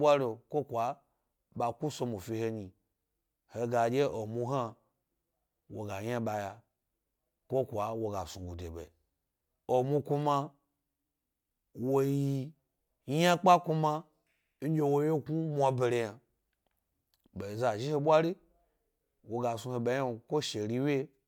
ɓwario, ko kwa ɓa ku somwa fi he ni he ga dye emu hna wo gayna ɓa ya, ko kwa wo ga snugu de ɓa yi. Enu kuma wo yi ynapka kuma ndye wo wyeknu mwabere yna, wo ɗye za zhi he ɓwariwoga smi wo ɓeynawnu, ko sheri wye,